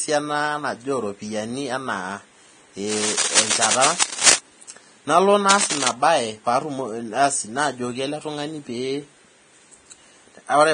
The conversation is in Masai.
esiana najoo oropiyiani nijoo encheta naloo naas ina bae asi paa jokii ele tungani koree